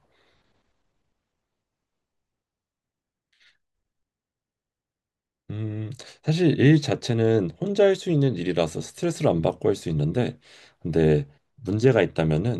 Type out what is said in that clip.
음, 사실 일 자체는 혼자 할 수 있는 일이라서 스트레스를 안 받고 할 수 있는데 근데 문제가 있다면은